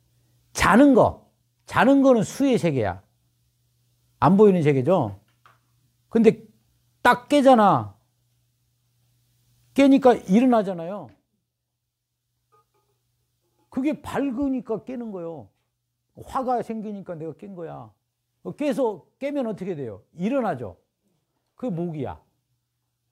자는 거. 자는 거는 수의 세계야. 안 보이는 세계죠. 근데 딱 깨잖아. 깨니까 일어나잖아요. 그게 밝으니까 깨는 거예요. 화가 생기니까 내가 깬 거야. 깨서 깨면 어떻게 돼요? 일어나죠. 그게 목이야.